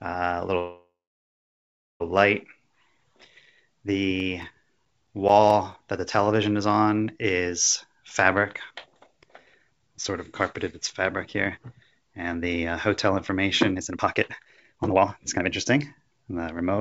Uh, a little light. The wall that the television is on is fabric sort of carpeted its fabric here. And the uh, hotel information is in a pocket on the wall. It's kind of interesting. And the remote